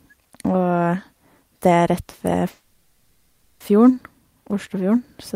Og det er rett ved fjorden Oslofjorden, så